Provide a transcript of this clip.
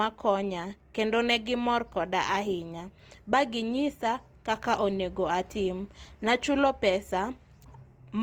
makonya kendo ne gimor koda ahinya ba ginyisa kaka onego atim. Ne achulo pesa